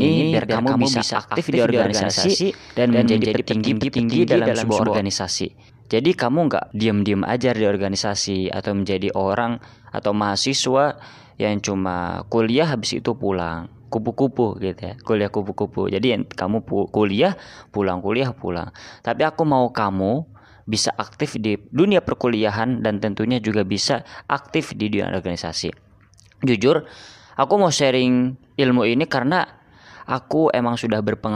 ini biar kamu bisa aktif di organisasi dan menjadi petinggi-petinggi dalam sebuah organisasi. Jadi kamu nggak diam-diam ajar di organisasi atau menjadi orang atau mahasiswa yang cuma kuliah habis itu pulang kupu-kupu gitu ya kuliah kupu-kupu jadi kamu pu kuliah pulang kuliah pulang tapi aku mau kamu bisa aktif di dunia perkuliahan dan tentunya juga bisa aktif di dunia organisasi jujur aku mau sharing ilmu ini karena aku emang sudah